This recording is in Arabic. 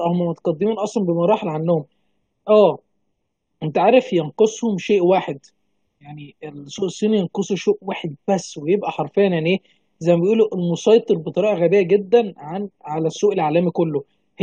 او هم متقدمين اصلا بمراحل عنهم اه انت عارف ينقصهم شيء واحد يعني السوق الصيني ينقصه شيء واحد بس ويبقى حرفيا يعني ايه زي ما بيقولوا المسيطر بطريقه غبيه جدا عن على السوق العالمي كله